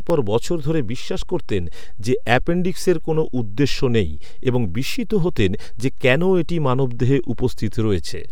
পর বছর ধরে বিশ্বাস করতেন যে, অ্যাপেনডিক্সের কোনো উদ্দেশ্য নেই, এবং বিস্মিত হতেন যে কেন এটি মানবদেহে উপস্থিত রয়েছে।